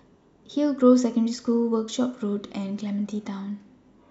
Hillgrove Secondary School Workshop Road and Clementi Town